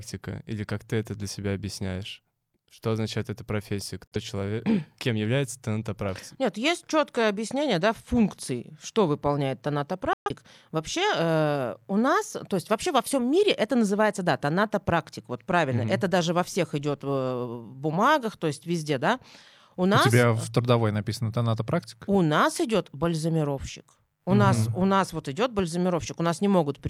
или как ты это для себя объясняешь? Что означает эта профессия? Кто человек? Кем является тонатопрактик? Нет, есть четкое объяснение да, функции, что выполняет тонатопрактик. Вообще э, у нас, то есть вообще во всем мире это называется, да, тонатопрактик, вот правильно. Mm-hmm. Это даже во всех идет э, в бумагах, то есть везде, да. У, нас, у тебя в трудовой написано тонатопрактик? У нас идет бальзамировщик. У, нас, у нас вот идет бальзамировщик, у нас не могут